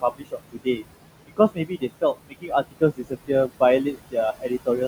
published on Today because maybe they felt making articles disappear violates their editorial